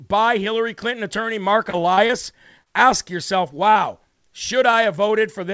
by Hillary Clinton attorney Mark Elias, ask yourself, wow, should I have voted for this